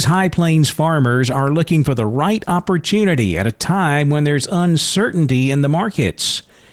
High Plains farmers are looking for the right opportunity at a time when there's uncertainty in the markets.